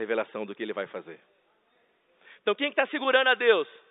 revelação do que ele vai fazer. Então quem está segurando a Deus?